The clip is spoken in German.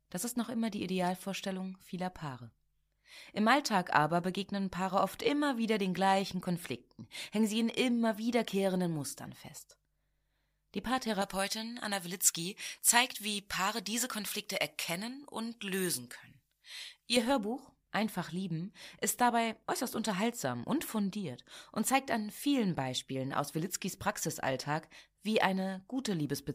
Das ist noch immer die Idealvorstellung vieler Paare. Im Alltag aber begegnen Paare oft immer wieder den gleichen Konflikten, hängen sie in immer wiederkehrenden Mustern fest. Die Paartherapeutin Anna Wilitzki zeigt, wie Paare diese Konflikte erkennen und lösen können. Ihr Hörbuch Einfach lieben ist dabei äußerst unterhaltsam und fundiert und zeigt an vielen Beispielen aus Willitzkis Praxisalltag, wie eine gute Liebesbeziehung